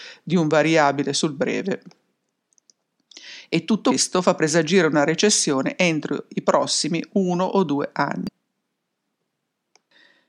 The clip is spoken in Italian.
di un variabile sul breve e tutto questo fa presagire una recessione entro i prossimi uno o due anni.